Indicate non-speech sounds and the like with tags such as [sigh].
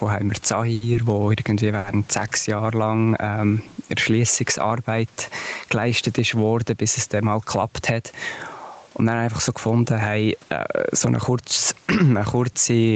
haben wir Zahir, wo irgendwie während sechs Jahre lang ähm, Erschließungsarbeit geleistet ist worden, bis es dann mal geklappt hat. Und dann einfach so gefunden, hey, äh, so eine, kurz, [clears throat] eine kurze